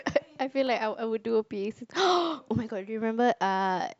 I feel like I I will do a bathe oh-my-god remember err